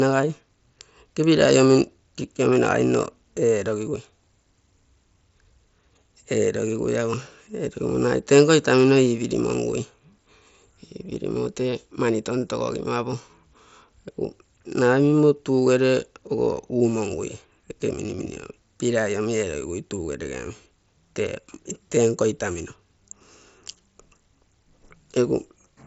nagai ee aike pilai omi kick omi eno eerogigui. erogigui nagai tenko itamino iipirimongui, ipirimommo tee mani toutoge giguimpo. Nagai mimmo tugere ogo uumongui, aike minimini omi pilai omi eerogigui tenko itamino. Egu